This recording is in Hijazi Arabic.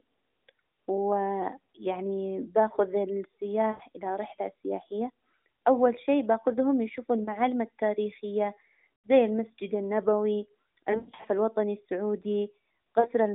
ويعني بأخذ السياح إلى رحلة سياحية، أول شي بأخذهم يشوفوا المعالم التاريخية زي المسجد النبوي، المتحف الوطني السعودي، قصر